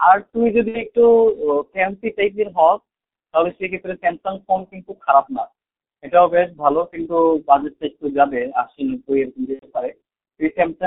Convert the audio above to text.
আর তুমি যদি একটু ফ্যান্সি টাইপের হও তাহলে সেক্ষেত্রে স্যামসাং ফোন কিন্তু খারাপ না এটাও বেশ ভালো কিন্তু বাজেটটা একটু যাবে আশি নব্বই এরকম পারে তুই স্যামসাং